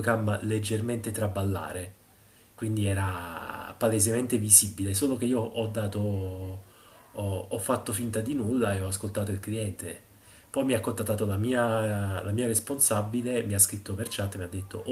webcam leggermente traballare. Quindi era palesemente visibile, solo che io ho dato, ho, ho fatto finta di nulla e ho ascoltato il cliente. Poi mi ha contattato la mia, la mia responsabile, mi ha scritto per chat, e mi ha detto: